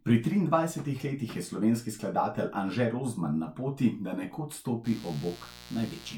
Pri triindvajsetih letih je slovenski skladatelj Anže Rozman na poti, da nekoč stopi ob bok največjim.